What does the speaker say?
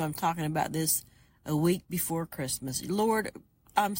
I'm talking about this a week before Christmas. Lord, I'm